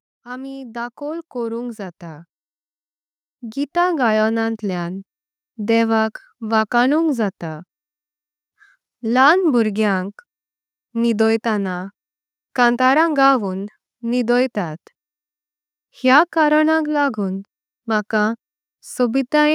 आमी ढकोळ कोरुंक जातां। गीतां गायोणांतल्या देवाक वखाणुंक जातां ल्हाण। भुर्ग्यांक निषीडैतां कांतरां गावून निषीडातात हेम। करणांक लागूं मकां सोबीतायें